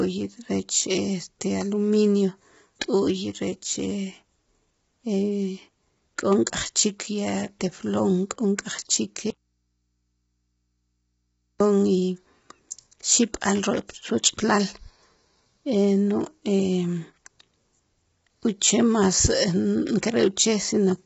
rech este aluminio t'u'y rech rech k'o nk'ejchik ya teflon k'o nk'ej chik i xib'al rochb'laal uche' mas nkare' uche' sino